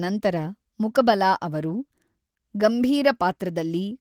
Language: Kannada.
ನಂತರ ಮುಕಬಲಾ ಅವರು ಗಂಭೀರ ಪಾತ್ರದಲ್ಲಿ